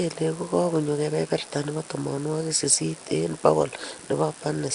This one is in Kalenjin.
mchelek ko kakonyon kebeberta nebo tamanwokik sisit eng bokol nebo panicles